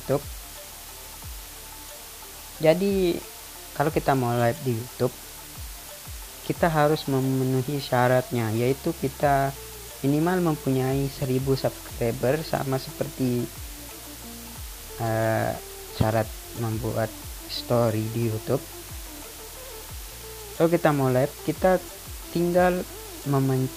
YouTube. Jadi kalau kita mau live di YouTube, kita harus memenuhi syaratnya yaitu kita minimal mempunyai 1000 subscriber sama seperti uh, syarat membuat story di YouTube. Kalau kita mau live, kita tinggal memencet